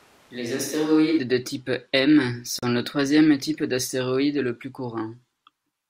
Les astéroïdes de type M sont le troisième type d'astéroïdes le plus courant.